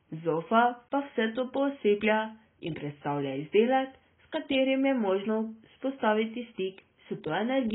zofa pa vse to pooseblja in predstavlja izdelek, s katerim je možno vzpostaviti stik s to energijo